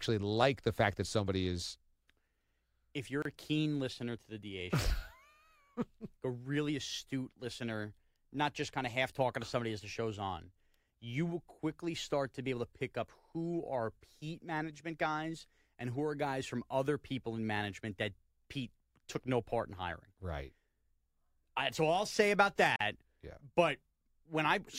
actually like the fact that somebody is. If you're a keen listener to the DA show, a really astute listener, not just kind of half talking to somebody as the show's on, you will quickly start to be able to pick up who are Pete management guys and who are guys from other people in management that Pete took no part in hiring. Right. So I'll say about that. Yeah. But when I